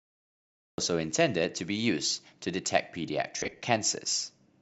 also intended to be used to detect paediatric cancers